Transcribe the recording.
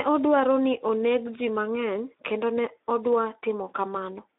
odwaro ni oneg ji mang`eny kendo ne odwa timo kamano.